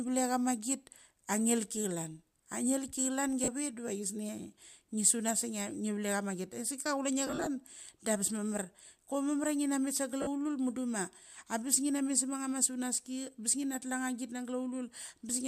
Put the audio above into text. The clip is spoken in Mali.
vlek ama git anselki klan. Angel ki klan glave duva gisnia ngi sunasia ngia ngi vlek ama git a asika kule nge klan, da be mamar. Cho mamaria ia ngina met sa gul aul mudu a bes ngi na met samangama sunaski, bes ngi na tlu anga git gul aul bes